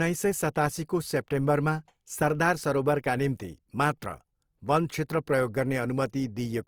उन्नाइस सय सतासीको सेप्टेम्बरमा सरदार सरोवरका निम्ति मात्र वन क्षेत्र प्रयोग गर्ने अनुमति दिइएको